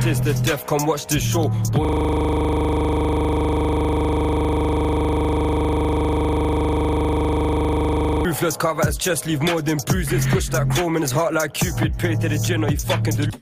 is the death, come watch this show. Don't ruthless. Cover his chest, leave more than bruises. Push that chrome in his heart like Cupid. Pray to the jinn or you fucking do.